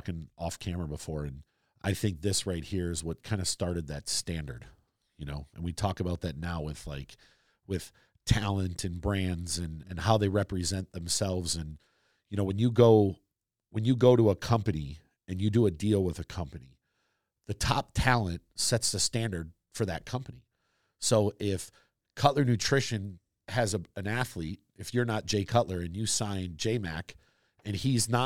talking off camera before, and I think this right here is what kind of started that standard. You know, and we talk about that now with like, with talent and brands and and how they represent themselves and you know when you go when you go to a company and you do a deal with a company the top talent sets the standard for that company. So if Cutler Nutrition has a, an athlete, if you're not Jay Cutler and you sign JMac and he's not